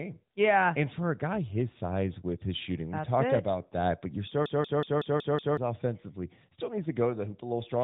game. Yeah. And for a guy his size with his shooting, we talk it. about that, but you're starting offensively. Still needs to go to the hoop a little stronger,